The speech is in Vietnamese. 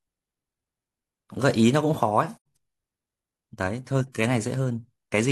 gợi ý nó cũng khó ấy đấy thôi cái này dễ hơn cái gì